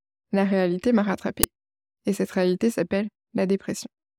la réalité m'a rattrapée. Et cette réalité s'appelle la dépression.